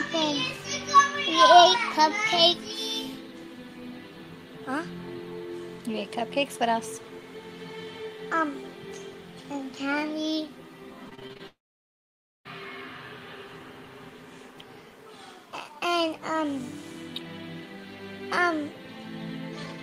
and we ate cupcakes. Huh? You ate cupcakes. What else? Um. um, um,